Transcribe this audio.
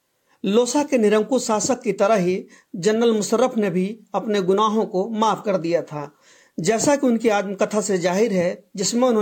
लोसा के निरंकुश शासक की तरह ही जनरल मुशर्रफ ने भी अपने गुनाहों को माफ़ कर दिया था जैसा कि उनकी आत्मकथा से जाहिर है जिसमें उन्होंने